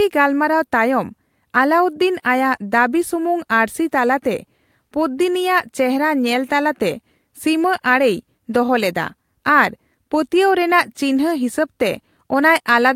ᱛᱷᱩᱛᱤᱼᱜᱟᱞᱢᱟᱨᱟᱣ ᱛᱟᱭᱚᱢ ᱟᱞᱟᱭᱩᱫᱫᱤᱱ ᱟᱭᱟᱜ ᱫᱟᱹᱵᱤ ᱥᱩᱢᱩᱝ ᱟᱹᱨᱥᱤ ᱛᱟᱞᱟᱛᱮ ᱯᱚᱫᱽᱫᱤᱱᱤᱭᱟᱜ ᱪᱮᱨᱦᱟ ᱧᱮᱞ ᱛᱟᱞᱟᱛᱮ ᱥᱤᱢᱟᱹᱟᱲᱮᱭ ᱫᱚᱦᱚᱞᱮᱫᱟ ᱟᱨ ᱯᱟᱹᱛᱤᱭᱟᱹᱣ ᱨᱮᱱᱟᱜ ᱪᱤᱱᱦᱟᱹ ᱦᱤᱥᱟᱹᱵᱽᱛᱮ ᱚᱱᱟᱭ ᱟᱞᱟᱫᱟ